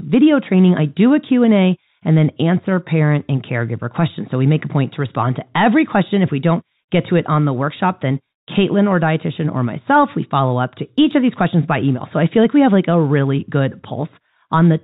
video training, I do a Q&A and then answer parent and caregiver questions. So we make a point to respond to every question. If we don't get to it on the workshop, then Caitlin or dietitian or myself, we follow up to each of these questions by email. So I feel like we have like a really good pulse on the